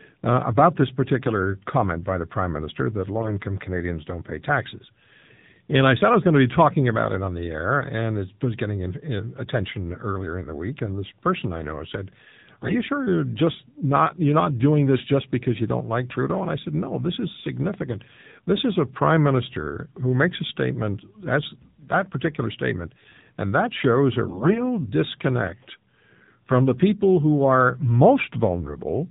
uh, about this particular comment by the Prime Minister that low-income Canadians don't pay taxes. And I said I was going to be talking about it on the air, and it was getting in, in attention earlier in the week. And this person I know said, are you sure you're just not you're not doing this just because you don't like Trudeau? And I said, no, this is significant. This is a prime minister who makes a statement as that particular statement, and that shows a real disconnect from the people who are most vulnerable